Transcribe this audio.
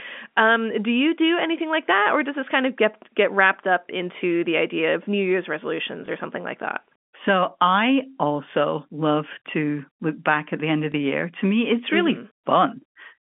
Um, do you do anything like that or does this kind of get get wrapped up into the the idea of New Year's resolutions or something like that? So I also love to look back at the end of the year. To me, it's really mm. fun